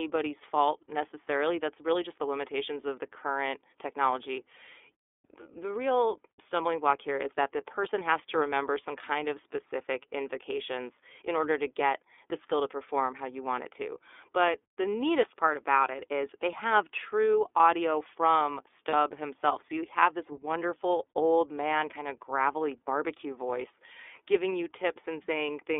anybody's fault necessarily. That's really just the limitations of the current technology the real stumbling block here is that the person has to remember some kind of specific invocations in order to get the skill to perform how you want it to. But the neatest part about it is they have true audio from Stubb himself. So you have this wonderful old man, kind of gravelly barbecue voice giving you tips and saying